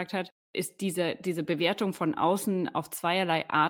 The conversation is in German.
hat, ist diese, diese Bewertung von außen auf zweierlei